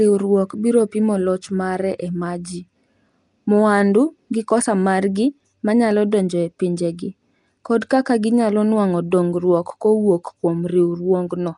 riwrwuok biro pimo loch mare e ma ji. mwandu gi kosa margi manyalo donjo e pinjegi. kod kaka ginyalo nuango dongruok kowuok kuom riwruogno